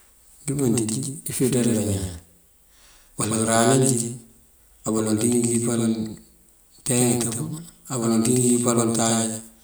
Njí manţíj ngëfeţar kañan. Baloŋ bëran njí, baloŋ ţíj ngёyipal ngёntaanjá ngёtёb, baloŋ ţíj ngёyipal ngёntaanjá,